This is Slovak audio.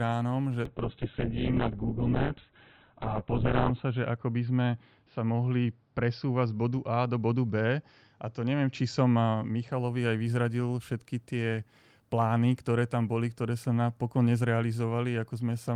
ránom, že proste sedím nad Google Maps a pozerám sa, že ako by sme sa mohli presúvať z bodu A do bodu B a to neviem, či som Michalovi aj vyzradil všetky tie uh, plány, ktoré tam boli, ktoré sa napokon nezrealizovali, ako sme sa